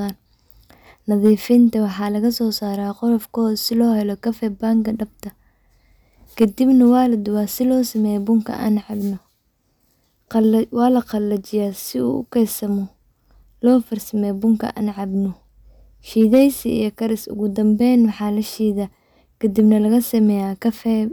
Nadiifinta waxaa lagasosara qolofkooda si loo helo kafey banga dhabta. Kadibna waa laduba si loo sameeyo bunka aan cabno. Waa laqalajiya si uu keydsamo loo farsameyo bunka aan cabno. Shideysi iyo karis ogu dambayn waxaa lashiida kadibna lagasameeya kafey